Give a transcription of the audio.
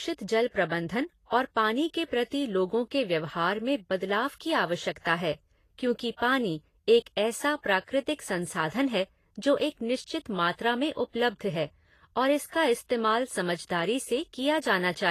दूषित जल प्रबंधन और पानी के प्रति लोगों के व्यवहार में बदलाव की आवश्यकता है, क्योंकि पानी एक ऐसा प्राकृतिक संसाधन है जो एक निश्चित मात्रा में उपलब्ध है और इसका इस्तेमाल समझदारी से किया जाना